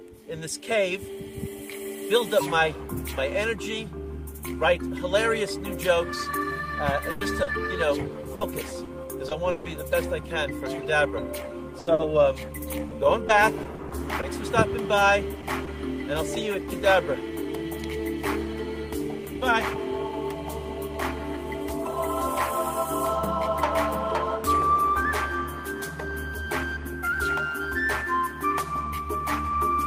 in this cave, build up my, my energy, write hilarious new jokes, uh, and just to, you know, focus, because I want to be the best I can for KIDabra. So um, I'm going back. Thanks for stopping by, and I'll see you at KIDabra. Bye.